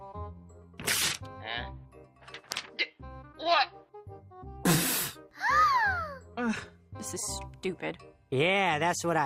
What? Ugh, this is stupid. Yeah, that's what I